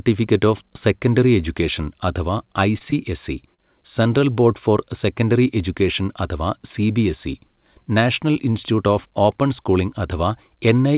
certificate of secondary education അഥവാ ICSE, central board for secondary education അഥവാ CBSE, national institute of open schooling അഥവാ